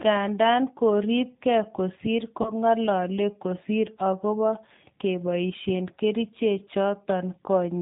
Idadan koribke kosir ko'ngalalen kosir ogopa keboishen keriche choton konya